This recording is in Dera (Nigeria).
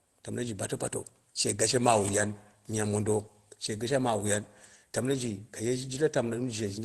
Tamno she batobato she gashe mawiyan miya monodo, she gashe mawiyan tamno ji kaye jinda tamno ji she ya jinta